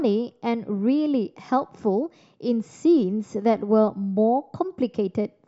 funny and really helpful in scenes that were more complicated